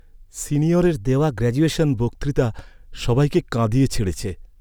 সিনিয়রের দেওয়া গ্র্যাজুয়েশন বক্তৃতা সবাইকে কাঁদিয়ে ছেড়েছে।